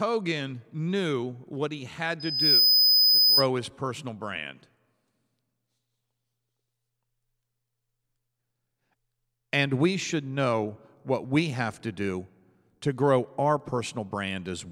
Hogan knew what he had to do to grow his personal brand. And we should know what we have to do to grow our personal brand as